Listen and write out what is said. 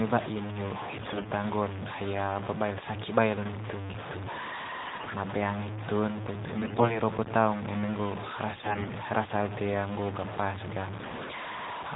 wai'n hio, hitu ata nggo'on ai apa bail nitu nggitu. Na peang hitu'n poli hitu eme poli ropo taung eme nggo rasa'n rasa lite nggo ga pas ga